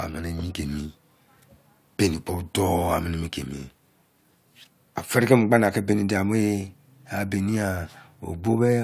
amẹnẹ emi ke emi baini kpọ dọu a mẹnẹ kẹ mi afẹrẹ ke gba na ke baini dia-ma a baini yan ogbo